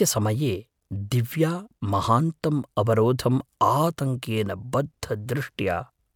समये दिव्या महान्तं अवरोधम् आतङ्केन बद्धदृष्ट्या